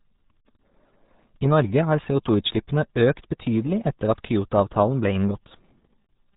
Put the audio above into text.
I Norge har CO2-utslippene økt betydelig etter at Kyoto-avtalen ble inngått.